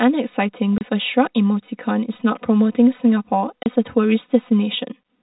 unexciting with A shrug emoticon is not promoting Singapore as A tourist destination